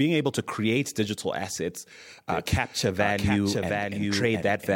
being able to create digital assets, uh, capture value, and, and trade that